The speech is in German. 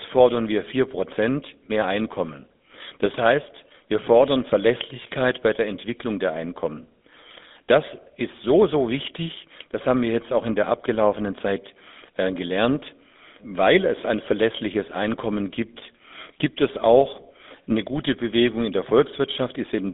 fordern wir vier Prozent mehr Einkommen. Das heißt, wir fordern Verlässlichkeit bei der Entwicklung der Einkommen. Das ist so, so wichtig. Das haben wir jetzt auch in der abgelaufenen Zeit äh, gelernt. Weil es ein verlässliches Einkommen gibt, gibt es auch eine gute Bewegung in der Volkswirtschaft, ist eben